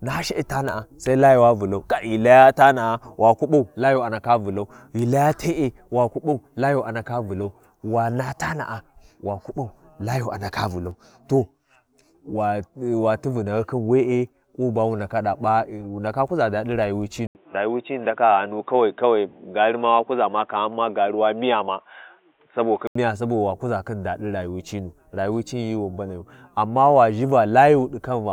wangwan